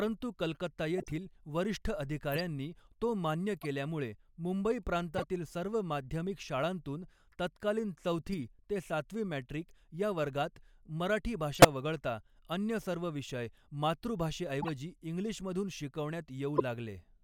परंतु कलकत्ता येथील वरिष्ठ अधिकाऱ्यांनी तो मान्य केल्यामुळे मुंबई प्रांतातील सर्व माध्यमिक शाळांतून तत्कालीन चवथी ते सातवी मॅट्रिक ह्या वर्गांत मराठी भाषा वगळता अन्य सर्व विषय मातृभाषेऐवजी इंग्लिशमधून शिकवण्यात येऊ लागले.